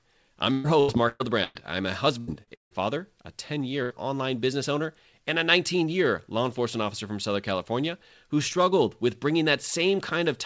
I'm your host, Mark Hildebrand. I'm a husband, father, a 10 year online business owner, and a 19 year law enforcement officer from Southern California who struggled with bringing that same kind of